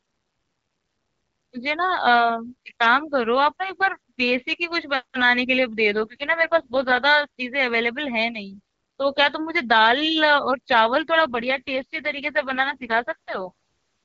मुझे ना अ, एक काम करो आप ना एक बार बेसिक ही कुछ बनाने के लिए दे दो क्योंकि ना मेरे पास बहुत ज्यादा चीजें अवेलेबल है नहीं तो क्या तुम मुझे दाल और चावल थोड़ा बढ़िया टेस्टी तरीके से बनाना सिखा सकते हो